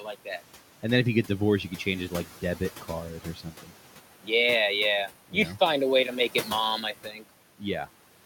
like that. And then if you get divorced, you could change it to like debit card or something. Yeah, yeah. You You'd know? find a way to make it mom, I think. Yeah.